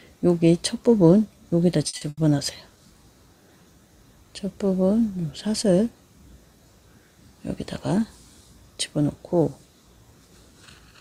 여기 첫 부분 여기다 집어넣으세요. 첫 부분 사슬 여기다가 집어넣고